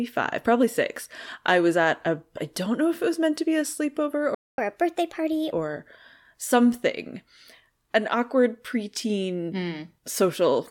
five, probably six. I was at a, I don't know if it was meant to be a sleepover or a birthday party or something an awkward preteen mm. social